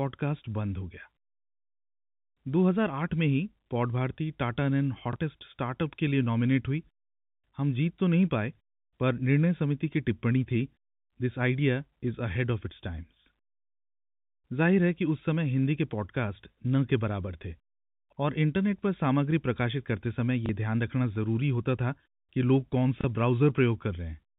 podcast बंद हो गया 2008 में ही पॉड भारती टाटा नैन हॉटेस्ट स्टार्टअप के लिए नॉमिनेट हुई हम जीत तो नहीं पाए पर निर्णय समिति की टिप्पणी थी this idea is ahead of its times जाहिर है कि उस समय हिंदी के पॉडकास्ट न के बराबर थे और इंटरनेट पर सामग्री प्रकाशित करते समय यह ध्यान रखना जरूरी होता था कि लोग कौन सा ब्राउज़र प्रयोग कर रहे हैं